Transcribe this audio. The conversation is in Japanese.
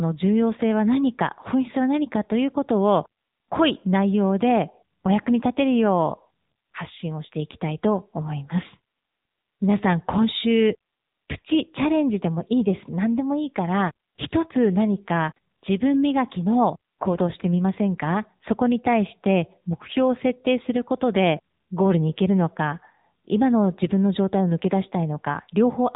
の重要性は何か、本質は何かということを濃い内容でお役に立てるよう発信をしていきたいと思います。皆さん今週、プチチャレンジでもいいです。何でもいいから、一つ何か自分磨きの行動してみませんかそこに対して目標を設定することでゴールに行けるのか、今の自分の状態を抜け出したいのか、両方